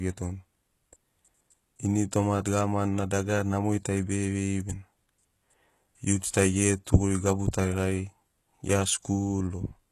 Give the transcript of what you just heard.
getoni initoma tu gavman na dagara namori tari bere veiri bena youths tari gere tuguri gabu tari gari gerea skul o